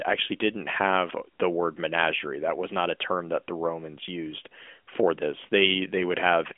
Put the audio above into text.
actually didn't have the word menagerie. That was not a term that the Romans used for this. They they would have